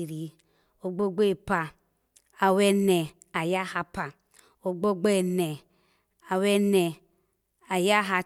ogbogbo epa sa wene ayahapa, ogbogbo epa sa wene ayahapa,